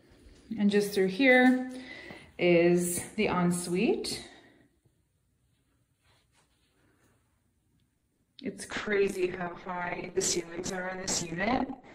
And just through here is the ensuite. It's crazy how high the ceilings are in this unit.